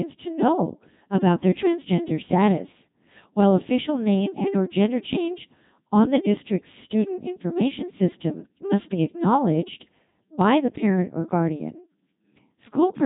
to know about their transgender status, while official name and or gender change on the district's student information system must be acknowledged by the parent or guardian. School